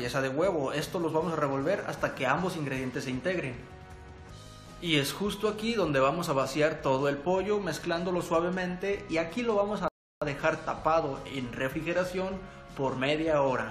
pieza de huevo. Esto los vamos a revolver hasta que ambos ingredientes se integren. Y es justo aquí donde vamos a vaciar todo el pollo mezclándolo suavemente y aquí lo vamos a dejar tapado en refrigeración por media hora.